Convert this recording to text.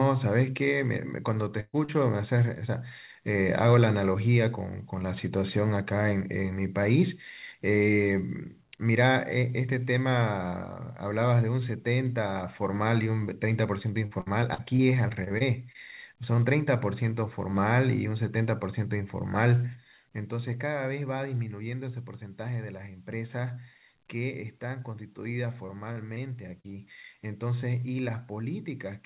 ¿sabes qué? Me- me- cuando te escucho, me haces, re- o sea, eh, hago la analogía con, con la situación acá en, en mi país. Eh, mira, e- este tema, hablabas de un 70 formal y un 30% informal. Aquí es al revés. Son 30% formal y un 70% informal. Entonces, cada vez va disminuyendo ese porcentaje de las empresas que están constituidas formalmente aquí. Entonces, y las políticas